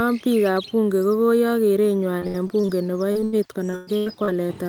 , biik ab buunke kokayook kereen nywan en buunke nebo emeet konamkee ak waleet